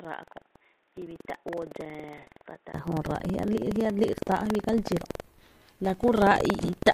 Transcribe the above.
ráá’ kö’ i bi tä’ uó dxáá tá’ tää jö ráá’ i jia’ re lí’ re táá’ fí ka la dxí ro’, la ku ráá’ i tä’